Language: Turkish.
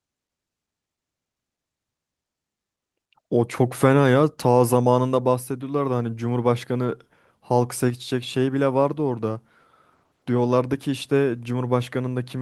O çok fena ya. Ta zamanında bahsediyorlardı hani Cumhurbaşkanı halk seçecek şey bile vardı orada. Diyorlardı ki işte Cumhurbaşkanında kime